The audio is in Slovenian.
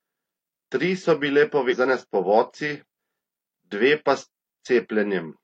Tri so bile povezane s povodci, dve pa s cepljenjem.